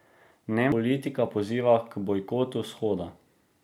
Nemška politika poziva k bojkotu shoda.